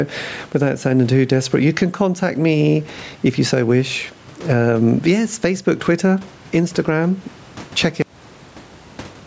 without sounding too desperate. You can contact me if you so wish. Um, yes, Facebook, Twitter, Instagram. Check it C86